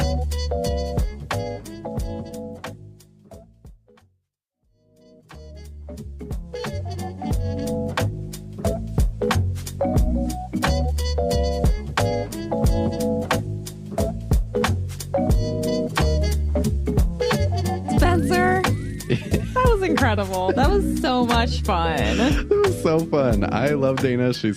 that was incredible. That was so much fun. It was so fun. I love Dana. She's